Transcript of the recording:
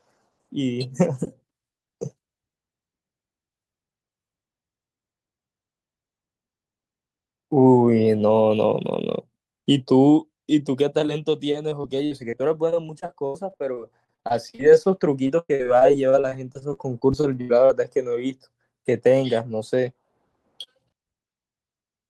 Y Uy, no, no, no, no. ¿Y tú, y tú qué talento tienes o qué? Yo sé que tú eres bueno en muchas cosas, pero así de esos truquitos que va y lleva la gente a esos concursos, yo la verdad es que no he visto que tengas, no sé.